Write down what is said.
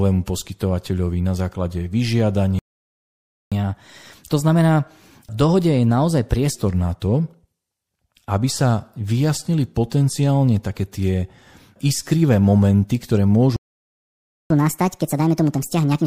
novému poskytovateľovi na základe vyžiadania. To znamená, v dohode je naozaj priestor na to, aby sa vyjasnili potenciálne také tie iskrivé momenty, ktoré môžu nastať, keď sa, dajme tomu, ten vzťah nejakým